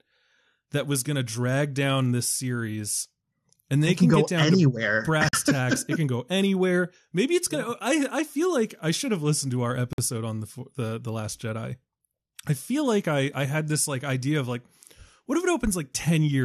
that was going to drag down this series. And they it can, can get down anywhere. brass tacks. it can go anywhere. Maybe it's gonna. I I feel like I should have listened to our episode on the the the Last Jedi. I feel like I I had this like idea of like, what if it opens like ten